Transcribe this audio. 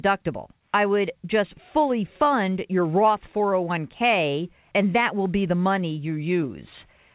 deductible. I would just fully fund your Roth 401k, and that will be the money you use